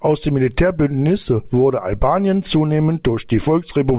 aus dem Militärbündnis wurde Albanien zunehmend durch die Volksrepublik